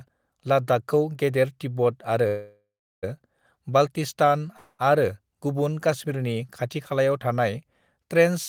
लाद्दाखखौ गेदेर तिब्बत आरो बाल्टिस्तान आरो गुबुन काश्मीरनि खाथिखालायाव थानाय